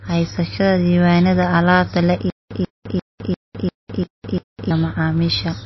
Haysashada diiwaannada alaabta la macaamiisha.